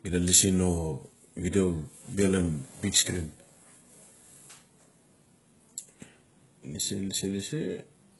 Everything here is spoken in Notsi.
xida lisi no video bia lan big scrin. Lisi-lisi-lisi